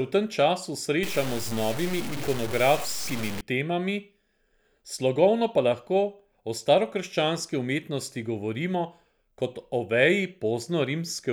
v tem času srečamo z novimi ikonografskimi temami, slogovno pa lahko o starokrščanski umetnosti govorimo kot o veji poznorimske